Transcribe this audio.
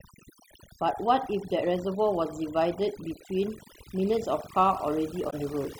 but what if that reservoir was divided between millions of car already on the road